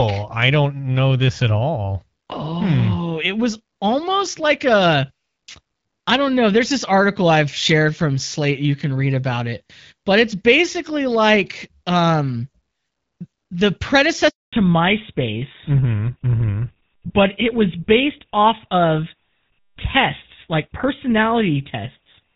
like i don't know this at all oh hmm. it was almost like a i don't know there's this article i've shared from slate you can read about it but it's basically like um the predecessor to myspace mm-hmm, mm-hmm. but it was based off of tests, like personality tests